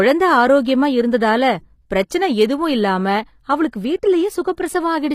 கொழந்தை ஆரோக்கியமா இருந்ததால, பிரச்சனை எதுவும் இல்லாம அவளுக்கு வீட்டிலேயே சுகப் பிரசவம்